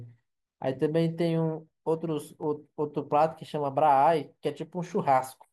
Aí também tem um outros, outro, outro prato que chama braai, que é tipo um churrasco.